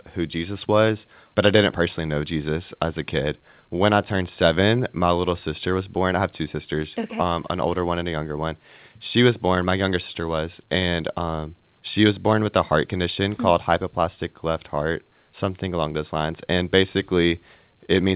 who Jesus was, but I didn't personally know Jesus as a kid. When I turned seven, my little sister was born. I have two sisters, okay. um, an older one and a younger one. She was born, my younger sister was, and um, she was born with a heart condition mm-hmm. called hypoplastic left heart, something along those lines. And basically, it means